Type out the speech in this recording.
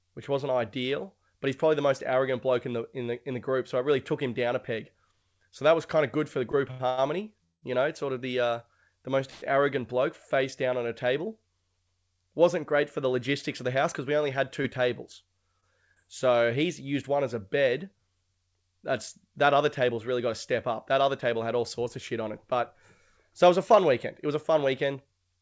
which wasn't ideal, but he's probably the most arrogant bloke in the in the in the group, so I really took him down a peg. So that was kind of good for the group harmony, you know, it's sort of the uh, the most arrogant bloke face down on a table. Wasn't great for the logistics of the house because we only had two tables. So he's used one as a bed. That's that other table's really got to step up. That other table had all sorts of shit on it, but so it was a fun weekend. It was a fun weekend.